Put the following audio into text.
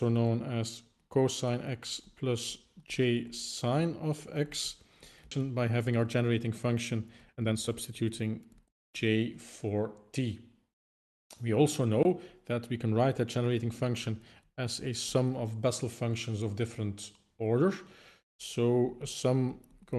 known as cosine x plus j sine of x, by having our generating function and then substituting j for t. We also know that we can write that generating function as a sum of Bessel functions of different order. So a sum